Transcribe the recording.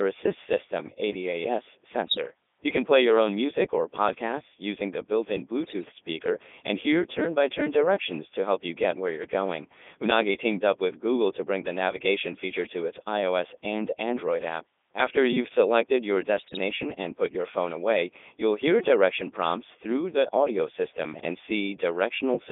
assist system ADAS sensor. You can play your own music or podcasts using the built in Bluetooth speaker and hear turn by turn directions to help you get where you're going. Unagi teamed up with Google to bring the navigation feature to its iOS and Android app. After you've selected your destination and put your phone away, you'll hear direction prompts through the audio system and see directional